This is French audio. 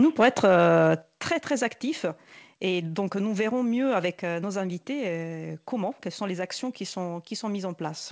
pour être euh, très très actif. Et donc nous verrons mieux avec euh, nos invités comment, quelles sont les actions qui sont, qui sont mises en place.